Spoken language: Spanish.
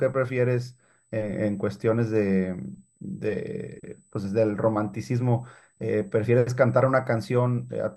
qué prefieres eh, en cuestiones de, de, pues, del romanticismo? Eh, ¿prefieres cantar una canción eh, a